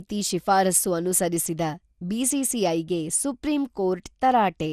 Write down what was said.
ಶಿಫಾರಸು ಅನುಸರಿಸದ ಬಿಸಿಸಿಐಗೆ ಸುಪ್ರೀಂಕೋರ್ಟ್ ತರಾಟೆ.